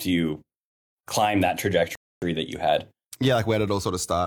you climb that trajectory that you had? Yeah, like where did it all sort of start?